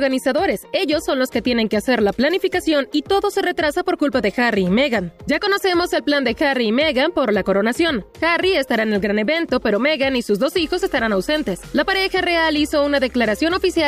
organizadores, ellos son los que tienen que hacer la planificación y todo se retrasa por culpa de Harry y Meghan. Ya conocemos el plan de Harry y Meghan por la coronación. Harry estará en el gran evento, pero Meghan y sus dos hijos estarán ausentes. La pareja real hizo una declaración oficial